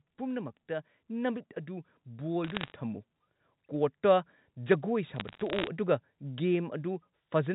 ꯄꯨꯝꯅꯃꯛꯇ ꯅꯃꯤꯠ ꯑꯗꯨ ꯕꯣꯜꯗꯨꯗ ꯊꯝꯃꯨ! ꯀꯣꯔꯠꯇ ꯖꯒꯣꯏ ꯁꯥꯕ ꯇꯣꯛꯎ ꯑꯗꯨꯒ ꯒꯦꯝ ꯑꯗꯨ ꯐꯖꯅ